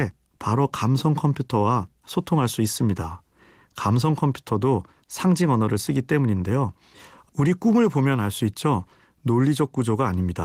바로 감성 컴퓨터와 소통할 수 있습니다. 감성 컴퓨터도 상징 언어를 쓰기 때문인데요. 우리 꿈을 보면 알 수 있죠. 논리적 구조가 아닙니다.